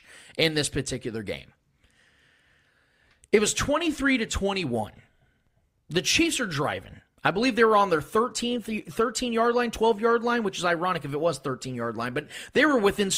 in this particular game. It was 23 to 21 the Chiefs are driving. I believe they were on their 13, 13 yard line, 12 yard line, which is ironic if it was 13 yard line, but they were within